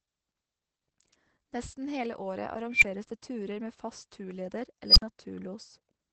Nesten hele året arrangeres det turer med fast turleder, eller naturlos.